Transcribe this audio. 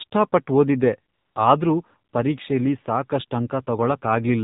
ಕಷ್ಟಾಪಟ್ಟ್ ಓದಿದ್ದೆ, ಆದ್ರೂ ಪರೀಕ್ಷೆಲಿ ಸಾಕಷ್ಟ್ ಅಂಕ ತಗೊಳಕ್ ಆಗ್ಲಿಲ್ಲ.